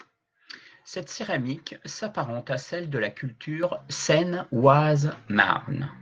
Cette céramique s'apparente à celle de la culture Seine-Oise-Marne.